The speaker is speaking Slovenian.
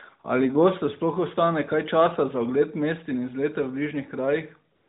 Ali gostu sploh ostane kaj časa za ogled mest in izlete v bližnjih krajih?